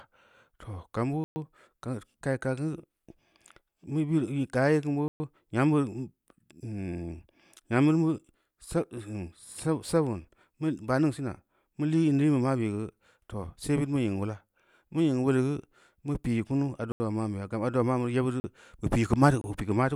Too, karau boo, mu bireu kaa kin boo nyam beureu lummu nyan birun geu, seven, ba ningsina, mu lii in liin beu ma bei geu too, seu bid mu nying uleuda, mu nying uleuda geu mu poo kunu addu’a ma’nbeya, gam addua ma’nbe geu yebbid de pu pii geu maa ti